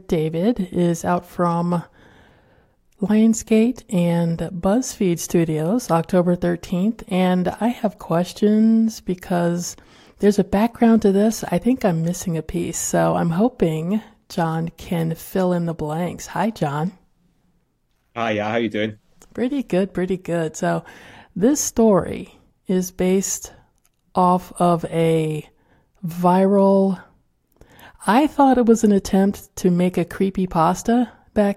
David, is out from Lionsgate and BuzzFeed Studios October 13th. And I have questions because there's a background to this. I think I'm missing a piece, so I'm hoping John can fill in the blanks. Hi, John. Hi, yeah. How you doing? Pretty good, pretty good. So, this story is based off of a viral. I thought it was an attempt to make a creepy pasta back